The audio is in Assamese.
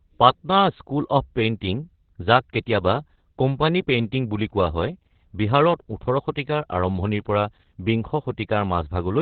পাটনা স্কুল অৱ পেইণ্টিং, যাক কেতিয়াবা 'কোম্পানী পেইণ্টিং' বুলি কোৱা হয়, বিহাৰত ১৮ শতিকাৰ আৰম্ভণিৰ পৰা বিংশ শতিকাৰ মাজভাগলৈ